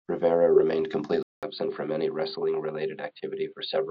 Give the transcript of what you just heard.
Rivera remained completely absent from any wrestling-related activity for several